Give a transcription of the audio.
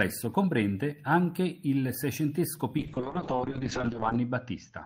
complesso comprende anche il seicentesco piccolo oratorio di San Giovanni Battista.